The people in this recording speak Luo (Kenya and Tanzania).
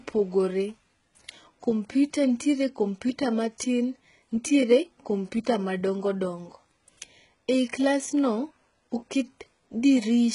opogore. Kompiuta ntiere kompiuta matin ntiere kompiuta madongodongo. E i klasno oket dirisha